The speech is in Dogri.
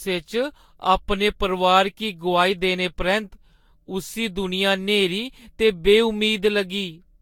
च अपने परोआर गी गोआई देने परैंत्त उस्सी दुनिया न्हेरी ते बे-उम्मीद लग्गी।